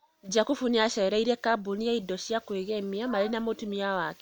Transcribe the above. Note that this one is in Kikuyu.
Jakubũ nĩacereire kambũni ya indo cĩa kwĩgemia marĩ na mutũmia wake